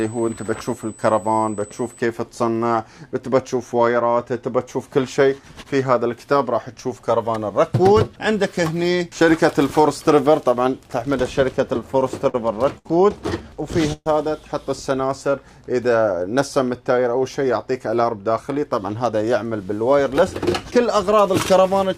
هو انت بتشوف الكرفان بتشوف كيف تصنع انت تشوف وايرات تبى تشوف كل شيء في هذا الكتاب راح تشوف كرفان الركود عندك هني شركة الفورست ريفر طبعا تحمل شركة الفورست ريفر ركود وفي هذا تحط السناسر اذا نسم التاير او شيء يعطيك الارب داخلي طبعا هذا يعمل بالوايرلس كل اغراض الكرفان